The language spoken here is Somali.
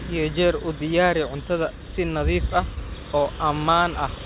iyo jeer u diyaari cuntada si nadiif ah oo ammaan ah.